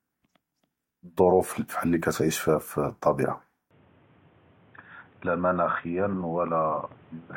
אלצ’ורוף בחאל אללי כאתעיש פאלטביה לא מנח’יה וולה מן